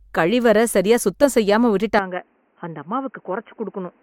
கழிவற சரியா சுத்தம் செய்யாம விட்டுட்டாங்க... அந்தம்மாவுக்கு கொறச்சு குடுக்கணும்.